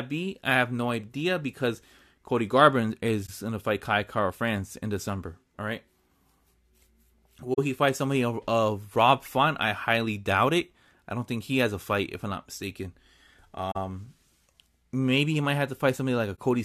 be? I have no idea because Cody Garbrandt is gonna fight Kai Kara France in December. All right. Will he fight somebody of, of Rob Font? I highly doubt it. I don't think he has a fight, if I'm not mistaken. Um, maybe he might have to fight somebody like a Cody